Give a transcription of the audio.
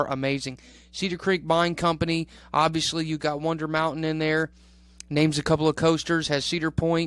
amazing. Cedar Creek Mine Company. Obviously, you got Wonder Mountain in there names a couple of coasters, has Cedar Point.